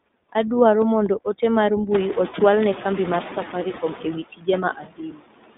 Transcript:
Adwao mondo ote mar mbui ochwal ne kambi mar safaricom ewi tije ma atimo.